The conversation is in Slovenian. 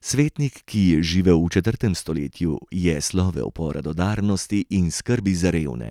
Svetnik, ki je živel v četrtem stoletju, je slovel po radodarnosti in skrbi za revne.